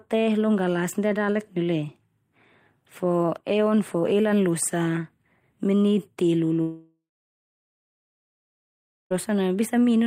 teh lo nggalas ndia dalek neu le fo eon fo elan losa menit telu so na bisa minun